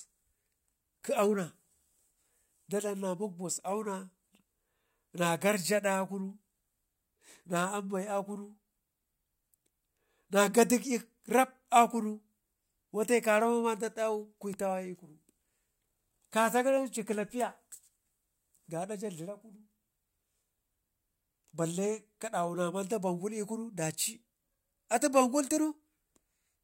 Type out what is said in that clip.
kə auna da dlamna mugubu gə auna na garjada akunu na ambai a kunu na gadik'ik rapakunu wata ka ramoma da dawe gwetawa i'kunu kata garanci klaffiya gaadaja dlirakunu balle kadawuna manda bangul i'kunu daci, atu bangul tunu